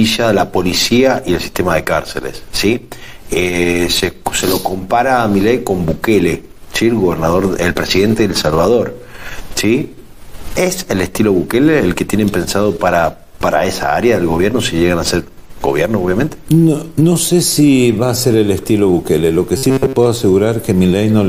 la policía y el sistema de cárceles. ¿sí? Eh, se, lo compara a Milei con Bukele, el gobernador, el presidente del Salvador ¿sí? ¿Es el estilo Bukele el que tienen pensado para, esa área del gobierno si llegan a ser gobierno, obviamente? No, no sé si va a ser el estilo Bukele. Lo que sí te puedo asegurar que mi ley no le